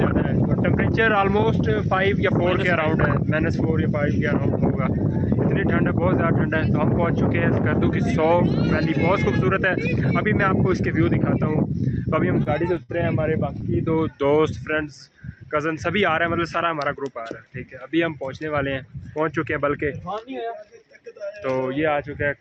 ज़्यादा है और टेम्परेचर ऑलमोस्ट फाइव या फोर के अराउंड है माइनस फोर या फाइव के अराउंड होगा इतनी ठंड है बहुत ज़्यादा ठंड है तो हम पहुँच चुके हैं सकरदू की सौग वैली बहुत खूबसूरत है अभी मैं आपको इसके व्यू दिखाता हूँ तो अभी हम गाड़ी से उतरे हैं हमारे बाकी दो दोस्त फ्रेंड्स कज़न सभी आ रहे हैं मतलब सारा हमारा ग्रुप आ रहा है ठीक है अभी हम पहुंचने वाले हैं पहुंच चुके हैं बल्कि तो ये आ चुके हैं